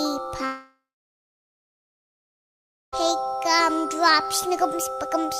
pie. cupcake gumdrop, snickums, pickums.